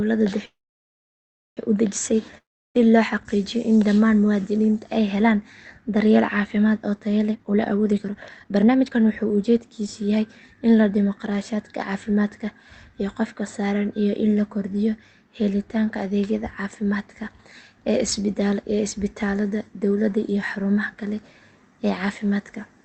dowladda dhexe u dejisay loo xaqiijiyo in dhammaan muwaadiniinta ay helaan daryeel caafimaad oo tayo leh oo la awoodi karo. Barnaamijkan wuxuu ujeedkiisu yahay in la dhimo kharashaadka caafimaadka ee qofka saaran iyo in la kordhiyo helitaanka adeegyada caafimaadka ee isbitaallada dowladda iyo xarumaha kale ee caafimaadka.